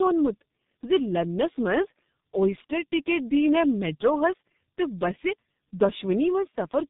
زونمُت ز لندنس منٛز اوسٹر ٹکٹ دیہ مےٚ میٹروہس تہٕ بسہِ دۄشوٕنۍ منٛز سفر